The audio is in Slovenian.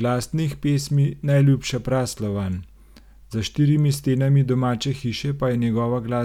lastnih pesmi najljubša Praslovan, za štirimi stenami domače hiše pa je njegova